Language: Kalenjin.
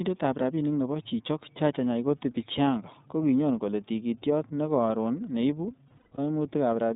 ab rabinik nebo chichok, Chacha Nyaigoti Bichianga ko kinyon kole tigitiot nekoroon neibu koimutikab